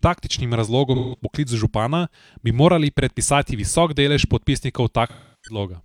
taktičnim razlogom odpoklic župana, bi morali predpisati visok delež podpisnikov predloga.